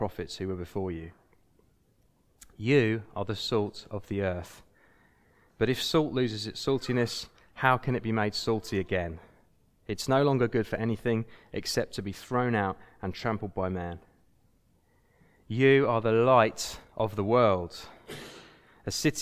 prophets who were before you. You are the salt of the earth. But if salt loses its saltiness, how can it be made salty again? It's no longer good for anything except to be thrown out and trampled by man. You are the light of the world. A city